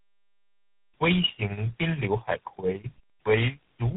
微型滨瘤海葵为蠕